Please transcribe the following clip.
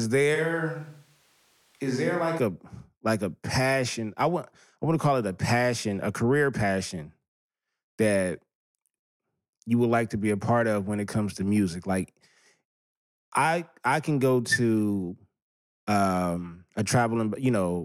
there is there like a like a passion? I want I want to call it a passion, a career passion that you would like to be a part of when it comes to music. Like, I I can go to um, a traveling, you know.